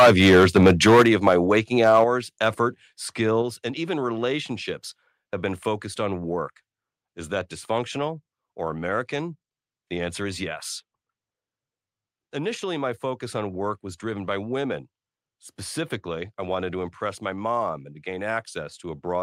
years, the majority of my waking hours, effort, skills, and even relationships have been focused on work. Is that dysfunctional or American? The answer is yes. Initially, my focus on work was driven by women. Specifically, I wanted to impress my mom and to gain access to a broader